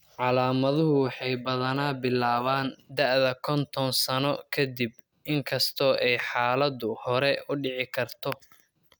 Calaamaduhu waxay badanaa bilaabaan da'da kontoon sano ka dib, inkastoo ay xaaladdu hore u dhici karto.